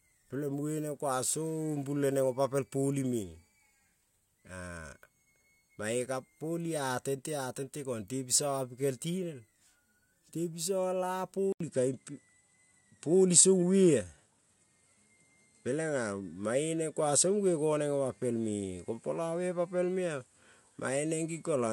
peleng muge neng kuang song umbul le-neng apa pel poli me, mange-ka poli-a tente a tente kong te piso-oma pikel tonel, te pisogal-a poli ka-ing poli song ve-a, blang-a msnge neng kuang song muge goneng oma pelme gompolavema pel me-a, mange neng gi kolang